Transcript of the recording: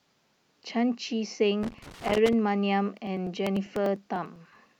Chan Chee Seng Aaron Maniam and Jennifer Tham